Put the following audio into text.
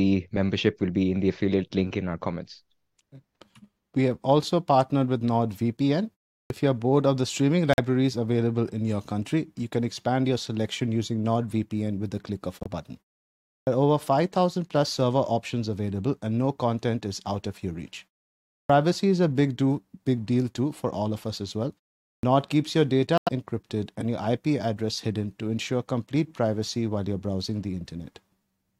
the membership will be in the affiliate link in our comments we have also partnered with NordVPN if you're bored of the streaming libraries available in your country, you can expand your selection using NordVPN with the click of button. There are over 5,000 plus server options available and no content is out of your reach. Privacy is a big, do, big deal too for all of us as well. Nord keeps your data encrypted and your IP address hidden to ensure complete privacy while you're browsing the internet.